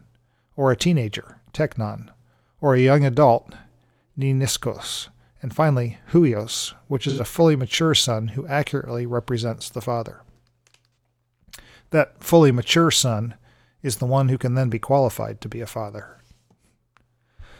or a teenager, teknon or a young adult, Neaniskos, and finally Huios, which is a fully mature son who accurately represents the father. That fully mature son is the one who can then be qualified to be a father.